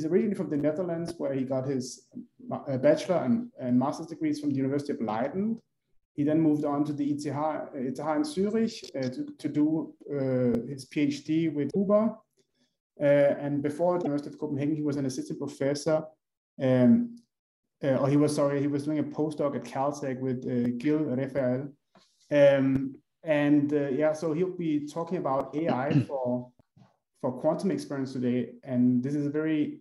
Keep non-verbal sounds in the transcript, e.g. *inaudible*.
originally from the Netherlands, where he got his uh, bachelor and, and master's degrees from the University of Leiden. He then moved on to the ETH, ETH uh, in Zurich uh, to, to, do his PhD with Huber uh, and before University of Copenhagen, he was an assistant professor um, uh, or he was sorry, he was doing a postdoc at Caltech with uh, Gil Rafael. Um, and uh, yeah, so he'll be talking about AI *clears throat* for for quantum experiments today. And this is a very